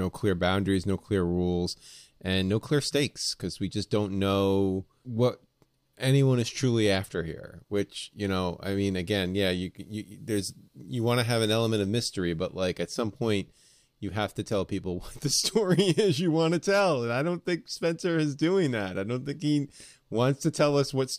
no clear boundaries no clear rules and no clear stakes because we just don't know what anyone is truly after here which you know i mean again yeah you, you there's you want to have an element of mystery but like at some point you have to tell people what the story is you want to tell and i don't think spencer is doing that i don't think he wants to tell us what